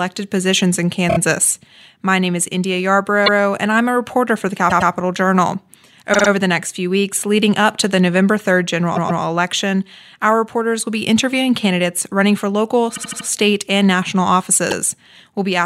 elected positions in Kansas. My name is India Yarborough, and I'm a reporter for the Capital Journal. Over the next few weeks, leading up to the November 3rd general election, our reporters will be interviewing candidates running for local, state, and national offices. We'll be